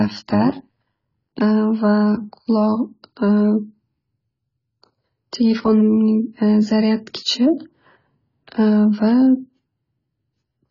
daftar, va quloq telefonimning zaryadchiki va